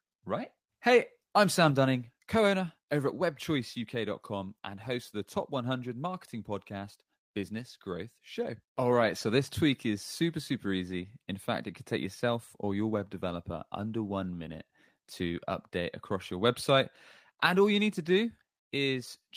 right? Hey, I'm Sam Dunning, co owner over at webchoiceuk.com and host of the top 100 marketing podcast, Business Growth Show. All right, so this tweak is super, super easy. In fact, it could take yourself or your web developer under one minute to update across your website. And all you need to do is